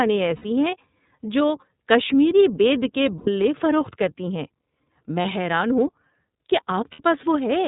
ایسی ہیں جو کشمیری بید کے بلے فروخت کرتی ہیں۔ میں حیران ہوں کہ آپ پاس وہ ہے۔